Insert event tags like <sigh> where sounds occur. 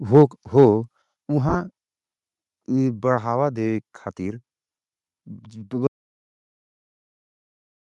हो, उहां <hesitation> बढ़ावा देवे खातीर <hesitation> बहतर